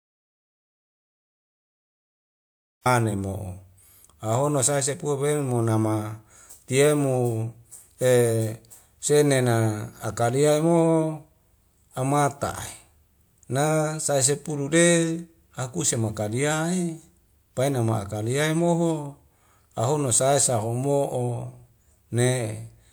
a'ane mo ahono sae sepue beumunama tiemo e senena akalie moho amata'ahi na sai sepulu de akuse makalia i painama akaliay moho ahono sae sae homo'o ne